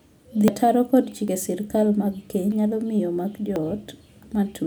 Dhii ataro kod chike sirkal mag keny nyalo miyo mak joot ma twe